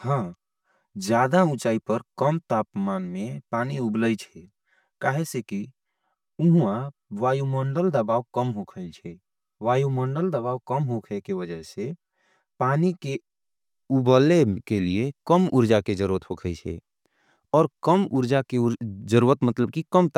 हां, ज्यादा उचाई पर कम तापमान में पानी उबलें चे, काहे से कि उँहां वायुमौन्डल दबाव कम होगाईंचे। वायुमौन्डल दबाव कम होगाई के वज़ाई से पानी के उबलें के लिए कम उर्जा के जरुवत होगाईंचे। कम